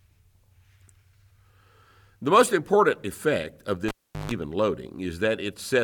The most important effect of this uneven loading is that it sets